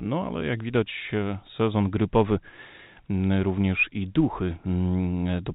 no ale jak widać e, sezon grypowy również i duchy.